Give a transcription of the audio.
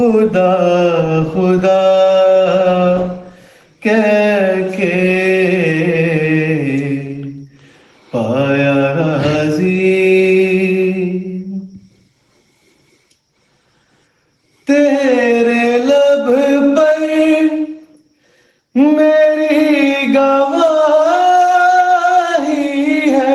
खुदा खुदा के पाया राजी तेरे लब पर मेरी गवाही